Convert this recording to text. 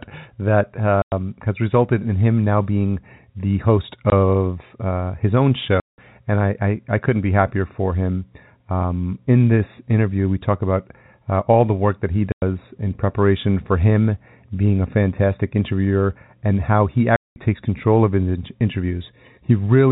That um, has resulted in him now being the host of uh, his own show, and I, I, I couldn't be happier for him. Um, in this interview, we talk about uh, all the work that he does in preparation for him being a fantastic interviewer and how he actually takes control of his in- interviews. He really,